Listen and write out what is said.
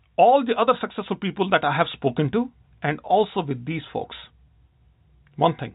all the other successful people that I have spoken to, and also with these folks. One thing